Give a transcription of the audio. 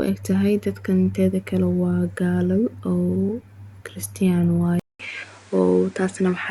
egtahay tethakali wa kaalo distren waye taasi